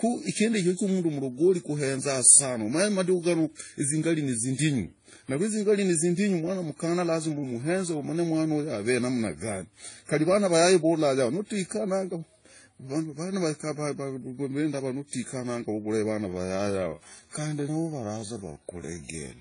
Ku kindu varogori vahenza sana. umanye madiku ganu zingari ni zindinyu. Ni zindunyu mbaka mwana mukhana umuhenze. Umanye mwana uyu ave namna gani. Kari vana vayai vulla yaha. nutaikara navo kunavaze vakuregere.